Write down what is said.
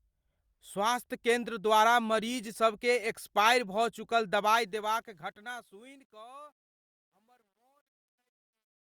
स्वास्थय केन्द्र द्वारा मरीजसभकेँ एक्सपायर भऽ चुकल दवाइ देबाक घटना सुनि कऽ हमर मन सिहरि गेल।